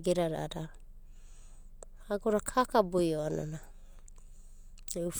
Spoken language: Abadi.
egedada agoda kaka boio no e'u